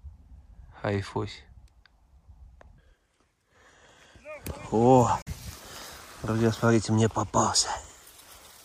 Хайфось. О, друзья, смотрите, мне попался